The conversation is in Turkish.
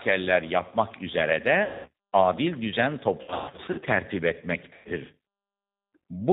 müzakereler yapmak üzere de adil düzen toplantısı tertip etmektedir. Bu